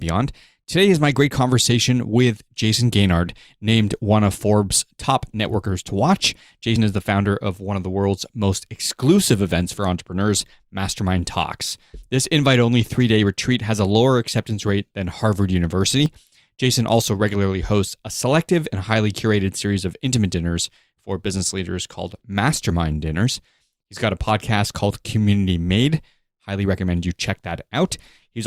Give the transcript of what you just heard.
beyond. Today is my great conversation with Jayson Gaignard, named one of Forbes' top networkers to watch. Jayson is the founder of one of the world's most exclusive events for entrepreneurs, Mastermind Talks. This invite only three day retreat has a lower acceptance rate than Harvard University. Jayson also regularly hosts a selective and highly curated series of intimate dinners for business leaders called Mastermind Dinners. He's got a podcast called Community Made. Highly recommend you check that out. He's